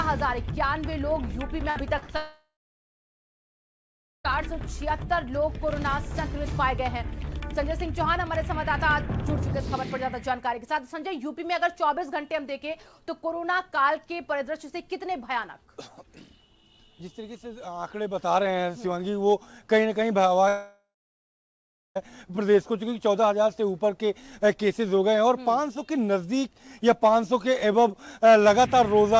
हजार इक्यानवे लोग यूपी में अभी तक चार लोग कोरोना संक्रमित पाए गए हैं संजय सिंह चौहान हमारे संवाददाता जुड़ चुके इस खबर पर ज्यादा जानकारी के साथ संजय यूपी में अगर 24 घंटे हम देखें तो कोरोना काल के परिदृश्य से कितने भयानक जिस तरीके से आंकड़े बता रहे हैं शिवंगी वो कहीं ना कहीं भयावह हैं प्रदेश को चूंकि चौदह हज़ार से ऊपर के केसेस हो गए हैं और 500 हम्म। के नज़दीक या 500 के एब लगातार रोज़ाना